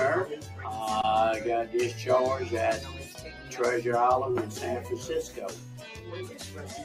there, I got discharged at Treasure Island in San Francisco.